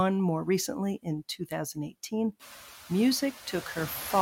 one more recently in 2018. Music took her far